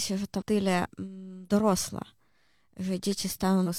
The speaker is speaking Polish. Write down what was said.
się, że ta tyle mm, dorosła, że dzieci stały